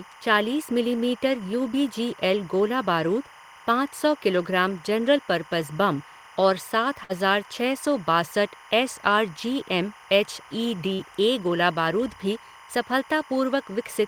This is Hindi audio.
चालीस millimetre U B G L गोला बारूद, पाँच सौ किलोग्राम जनरल परपज़ बम और सात हज़ार छ सौ बासठ S R G M H E D A गोला बारूद भी सफलतापूर्वक विकसित